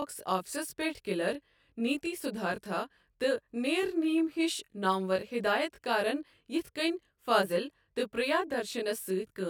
box آفسَس پٮ۪ٹھ killer, نیتی سدھارتھا، تہٕ نیرنیم ہِش نامور ہدایت کارَن یِتھ کٔنۍ فاضل تہٕ پریادرشنَس سۭتۍ کٲم